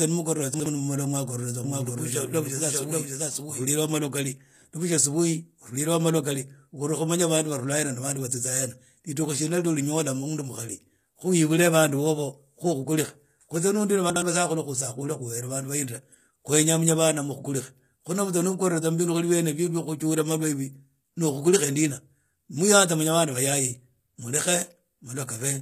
mukhira mumalwa lwa bushietsa subuhi khutuli wa malwa khariukholwa khumanya bandu barhula hen ana batsitsa hena ridukhu shina lya ilinyola mundu mukhari khu wibule bandu bobo khuukhuli kunye babdu basakhulu khuli bandu bahindira khwenya munye bana mukhulike na buts ani ukora mu bindu byene ibi ni ukhulike ndina muyanza bana baye mulukhe malwa khabe.